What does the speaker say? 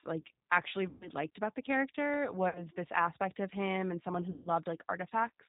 like actually liked about the character was this aspect of him and someone who loved like artifacts